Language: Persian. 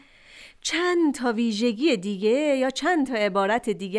چند تا ویژگی دیگه یا چند تا عبارت دیگه